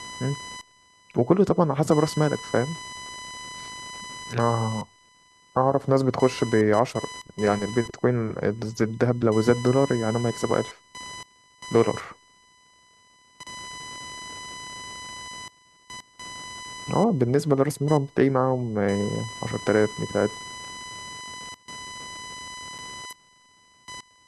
مم. وكله طبعا على حسب رأس مالك فاهم اه أعرف ناس بتخش بعشرة يعني البيتكوين الذهب لو زاد دولار يعني هم هيكسبوا ألف دولار اه بالنسبة لرأس المال تلاقي معاهم آه، عشرة آلاف مية ألف